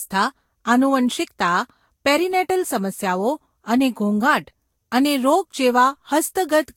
આનુવંશિકતા, perinatal સમસ્યાઓ અને ઘોંઘાટ અને રોગ જેવા હસ્તગત